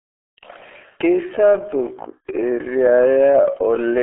Kesapuk eriya oleng.